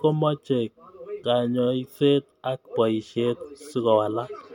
komeche kanyoiset ak boishet sikowalak.